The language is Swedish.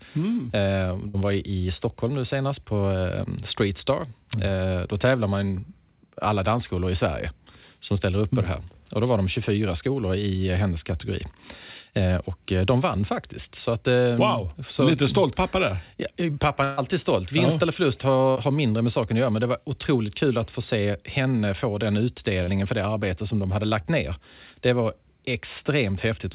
Mm. Eh, de var i Stockholm nu senast på eh, Street Star. Mm. Eh, då tävlar man alla dansskolor i Sverige som ställer upp på det här. Och då var de 24 skolor i hennes kategori. och de vann faktiskt. Så att, ehm, wow, så, lite stolt pappa där. Ja, pappan är alltid stolt. Vinst ja. eller förlust har, har mindre med saken att göra, men det var otroligt kul att få se henne få den utdelningen för det arbete som de hade lagt ner. Det var extremt häftigt